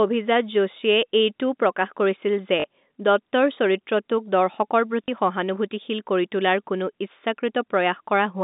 অভিজাত যোশীয়ে এইটোও প্ৰকাশ কৰিছিল যে দত্তৰ চৰিত্ৰটোক দৰ্শকৰ প্ৰতি সহানুভূতিশীল কৰি তোলাৰ কোনো ইচ্ছাকৃত প্ৰয়াস কৰা হোৱা